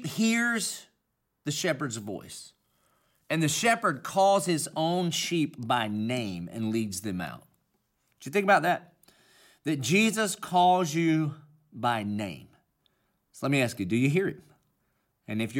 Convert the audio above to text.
hears the shepherd's voice, and the shepherd calls his own sheep by name and leads them out. Did you think about that? That Jesus calls you by name. So let me ask you, do you hear him? And if